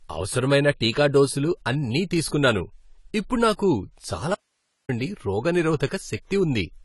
అవసరమైన టీకా డోసులు అన్నీ తీసుకున్నాను. ఇప్పుడు నాకు చాలా నుండి రోగనిరోధక శక్తి ఉంది.